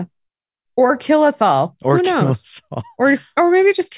or kill us all. Or Who kill knows? us all. Or or maybe just